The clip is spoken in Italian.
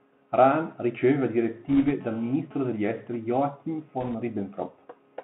Rahn riceveva direttive dal Ministro degli Esteri Joachim von Ribbentrop.